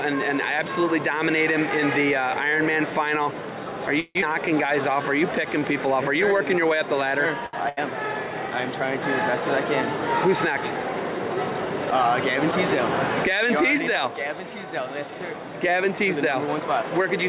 and, and absolutely dominate him in the uh, Ironman final. Are you knocking guys off? Are you picking people off? Yes, Are you sir. working yes, your way up the ladder? Yes, I am. I am trying to as best as I can. Who's next? Uh, Gavin Teasdale. Gavin Teasdale. Gavin Teasdale. Yes, sir. Gavin Teasdale. one spot. Where could you